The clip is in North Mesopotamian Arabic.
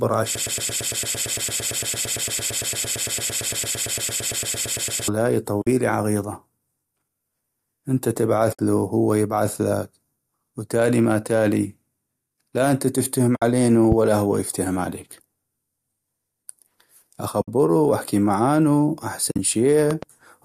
عالشخص شغلاي طويلي عغيضا ، انت تبعثلو وهو يبعثلك وتالي ما تالي لا انت تفتهم علينو ولا هو يفتهم عليك ، اخبرو وحكي معانو احسن شي